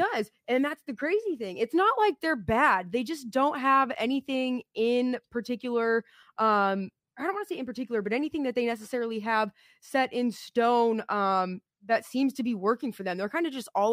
think. does. And that's the crazy thing. It's not like they're bad. They just don't have anything in particular um I don't want to say in particular, but anything that they necessarily have set in stone um that seems to be working for them. They're kind of just all